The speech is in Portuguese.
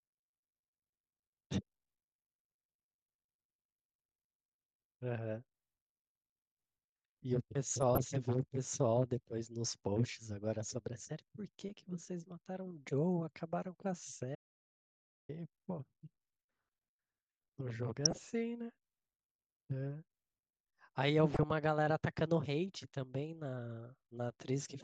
Aham. E o pessoal, você viu o pessoal depois nos posts agora sobre a série, por que que vocês mataram o Joe, acabaram com a série, quê. Pô, o jogo é assim, né? É. Aí eu vi uma galera atacando hate também na, na atriz que